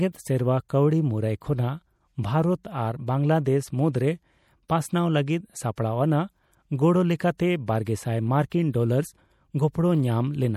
ᱥᱮᱨᱣᱟ ᱠᱟᱹᱣᱰᱤ ᱢᱩᱨᱟᱹᱭ ᱠᱷᱚᱱᱟᱜ ᱵᱷᱟᱨᱚᱛ ᱟᱨ ᱵᱟᱝᱞᱟᱫᱮᱥ ᱢᱩᱫᱽᱨᱮ ᱯᱟᱥᱱᱟᱣ ᱞᱟᱹᱜᱤᱫ ᱥᱟᱯᱲᱟᱣ ᱟᱱᱟᱜ ᱜᱚᱲᱚ ᱞᱮᱠᱟᱛᱮ ᱵᱟᱨᱜᱮᱥᱟᱭ ᱢᱟᱨᱠᱤᱱ ᱰᱚᱞᱟᱨᱥ ᱜᱚᱯᱚᱲᱚ ᱧᱟᱢ ᱞᱮᱱᱟ